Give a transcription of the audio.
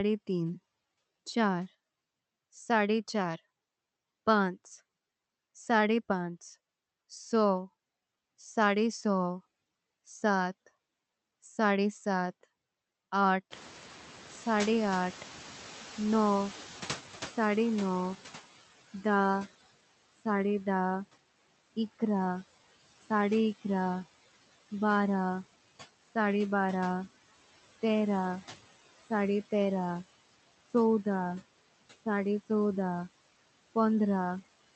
तीन, चार, साडे चार, पांच, साडे पांच, सहा। साडे सहा, सात, साडे सात, आठ, साडे आठ। नऊ, साडे नऊ, दहा, साडे दहा, अकरा। साडे अकरा, बारा, साडे बारा, तेरा, साडे तेरा। चौदहा, साडे चौदहा, पंधरा,